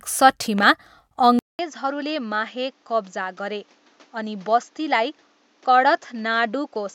एकसट्ठीमा, अङ्ग्रेजहरूले माहे कब्जा गरे, अनि बस्तीलाई कडथनाडूको